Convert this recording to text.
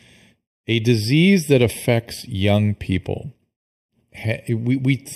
A disease that affects young people, we, we think